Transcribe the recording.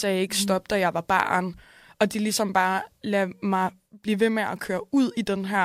sagde ikke mhm. stop, da jeg var barn. Og de ligesom bare lader mig blive ved med at køre ud i den her